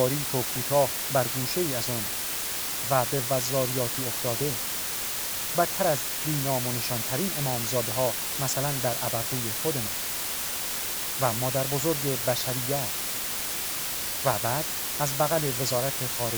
باریک و کوتاه بر گوشه ای از آن و به وزاریاتی افتاده بدتر از بینام و نشانترین امامزاده ها مثلا در ابرقوی خودمان و مادر بزرگ بشریت و بعد از بغل وزارت خارجه